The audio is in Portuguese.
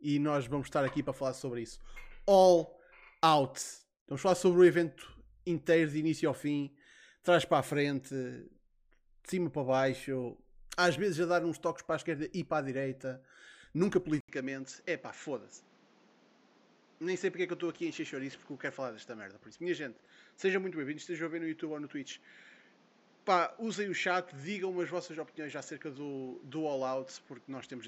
e nós vamos estar aqui para falar sobre isso. All out. Vamos falar sobre o evento inteiro, de início ao fim, trás para a frente, de cima para baixo, às vezes a dar uns toques para a esquerda e para a direita, nunca politicamente. É pá, foda-se. Nem sei porque é que eu estou aqui a encher chouriço porque eu quero falar desta merda. Por isso, minha gente, sejam muito bem-vindos, estejam a ver no YouTube ou no Twitch. Pá, usem o chat, digam as vossas opiniões acerca do, do All Out, porque nós temos